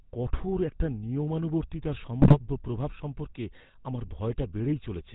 কঠোর একটা নিয়মানুবর্তিতার সম্ভাব্য প্রভাব সম্পর্কে আমার ভয়টা বেড়েই চলেছে।